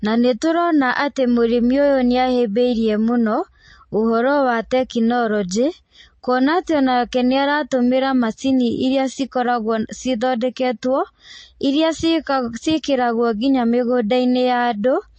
Na nĩtũrona atĩ mũrĩmi ũyũ nĩ ahĩmbĩirie mũno ũhoro wa tekinoronjĩ, kuona atĩ onake nĩ aratũmĩra macini iria ikoragwo cithondeketwo, iria ciĩkĩragwo nginya mĩgũnda-inĩ ya andũ.